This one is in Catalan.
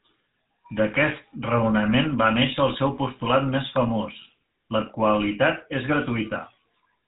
D'aquest raonament va néixer el seu postulat més famós: la qualitat és gratuïta.